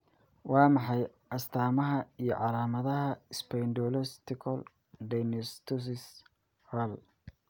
Waa maxay astamaha iyo calaamadaha Spondylocostal dysostosis haal?